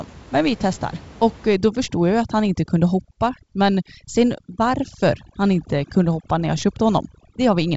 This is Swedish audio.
men vi testar. Och eh, då förstod jag att han inte kunde hoppa. Men sen varför han inte kunde hoppa när jag köpte honom, det har vi ingen